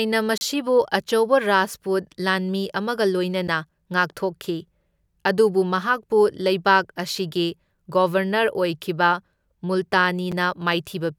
ꯃꯁꯤꯕꯨ ꯑꯆꯧꯕ ꯔꯥꯖꯄꯨꯠ ꯂꯥꯟꯃꯤ ꯑꯃꯒ ꯂꯣꯏꯅꯅ ꯉꯥꯛꯊꯣꯛꯈꯤ, ꯑꯗꯨꯕꯨ ꯃꯍꯥꯛꯄꯨ ꯂꯩꯕꯥꯛ ꯑꯁꯤꯒꯤ ꯒꯣꯚꯔꯅꯔ ꯑꯣꯏꯈꯤꯕ ꯃꯨꯜꯇꯥꯅꯤꯅ ꯃꯥꯏꯊꯤꯕ